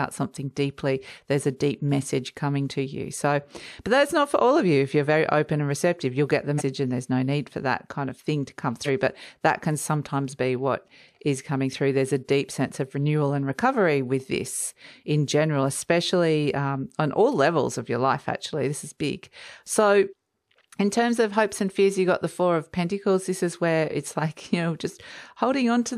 something deeply. There's a deep message coming to you. So, but that's not for all of you. If you're very open and receptive, you'll get the message and there's no need for that kind of thing to come through. But that can sometimes be what is coming through. There's a deep sense of renewal and recovery with this in general, especially um, on all levels of your life, actually. This is big. So, in terms of hopes and fears, you got the Four of Pentacles. This is where it's like, you know, just holding on to